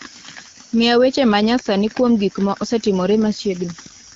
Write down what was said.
miya weche ma nyasani kuom gik ma osetimore machiegni